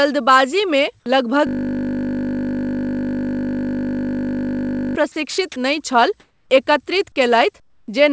जल्दबाजीमे लगभग प्रशिक्षित नहि छल, एकत्रित कयलथि जे